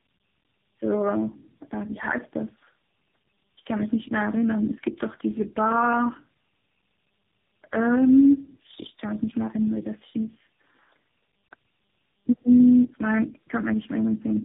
so, äh, wie heißt das? Ich kann mich nicht mehr erinnern. Es gibt doch diese Bar. Ähm, ich, ich kann mich nicht mehr erinnern, wie das hieß. Hm, nein, kommt mir nicht mehr in den Sinn.